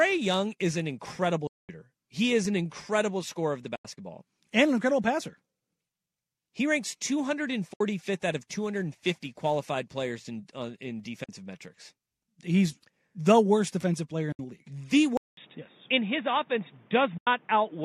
Trae Young is an incredible shooter. He is an incredible scorer of the basketball and an incredible passer. He ranks 245th out of 250 qualified players in uh, in defensive metrics. He's the worst defensive player in the league. The worst. Yes. And his offense does not